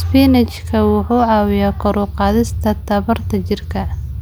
Isbinaashka wuxuu caawiyaa kor u qaadista tamarta jidhka.